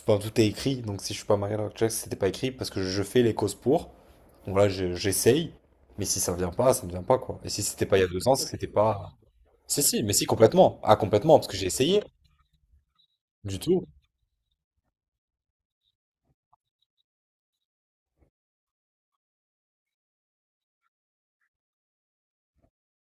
enfin, tout est écrit. Donc, si je suis pas marié à l'heure actuelle, c'était pas écrit, parce que je fais les causes pour. Donc là, je- j'essaye. Mais si ça vient pas, ça ne vient pas, quoi. Et si c'était pas il y a deux ans, c'est que c'était pas. Si, si, mais si, complètement. Ah, complètement, parce que j'ai essayé. Du tout.